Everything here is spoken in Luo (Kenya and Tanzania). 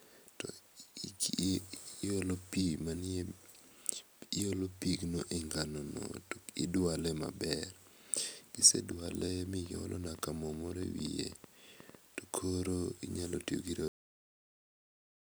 to iolo manie iolo pigno e nganono idale maber. Kiseduale miolo nyaka mo moro ewiye to koro inyalo tiyo gi